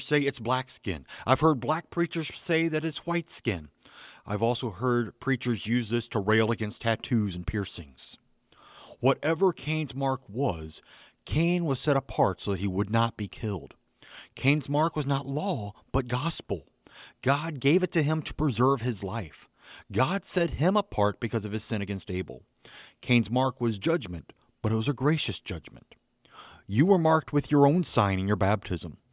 say it's black skin. I've heard black preachers say that it's white skin. I've also heard preachers use this to rail against tattoos and piercings. Whatever Cain's mark was, Cain was set apart so that he would not be killed. Cain's mark was not law, but gospel. God gave it to him to preserve his life. God set him apart because of his sin against Abel. Cain's mark was judgment, but it was a gracious judgment. You were marked with your own sign in your baptism,